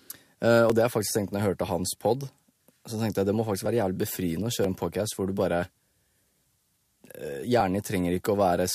Uh, og det har jeg faktisk tenkt når jeg hørte hans pod. Så tenkte jeg det må faktisk være jævlig befriende å kjøre en podcast hvor du bare uh, Hjernen din trenger ikke å være